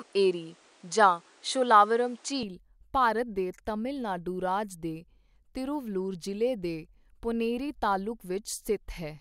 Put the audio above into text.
ਏਰੀ ਜਾਂ ਸ਼ੋਲਾਵਰਮ ਝੀਲ ਭਾਰਤ ਦੇ ਤਮਿਲ ਨਾਡੂ ਰਾਜ ਦੇ ਤਿਰੂਵਲੂਰ ਜ਼ਿਲ੍ਹੇ ਦੇ ਪੋਨੇਰੀ ਤਾਲੁਕ ਵਿੱਚ ਸਥਿਤ ਹੈ।